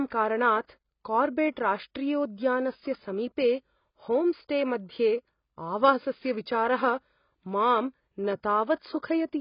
कारणात् कार्बेट् राष्ट्रियोद्यानस्य समीपे होम्स्टे मध्ये आवसस्य विचारः मां न तावत् सुखयति।